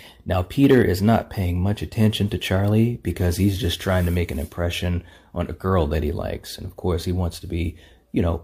Now, Peter is not paying much attention to Charlie because he's just trying to make an impression on a girl that he likes. And of course, he wants to be, you know,